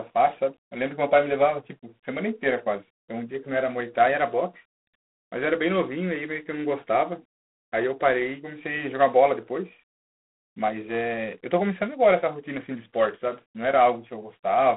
faixa, sabe? Eu lembro que meu pai me levava, tipo, semana inteira quase. Então, um dia que não era Muay Thai, era boxe. Mas eu era bem novinho, aí meio que eu não gostava. Aí eu parei e comecei a jogar bola depois. Mas é, eu tô começando agora essa rotina, assim, de esporte, sabe? Não era algo que eu gostava,